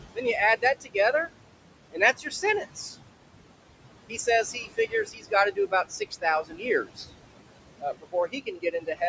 Then you add that together and that's your sentence. He says he figures he's got to do about 6,000 years uh, before he can get into